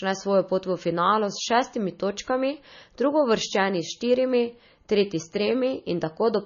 svojo pot v finalu s šestimi točkami, drugouvrščeni s štirimi, tretji s tremi in tako do